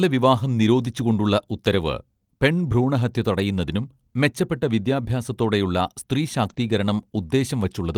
ബാലവിവാഹം നിരോധിച്ചു കൊണ്ടുള്ള ഉത്തരവ് പെൺഭ്രൂണഹത്യ തടയുന്നതിനും മെച്ചപ്പെട്ട വിദ്യാഭ്യാസത്തോടെയുള്ള സ്ത്രീ ശാക്തീകരണം ഉദ്ദേശം വച്ചുള്ളതുമാണ്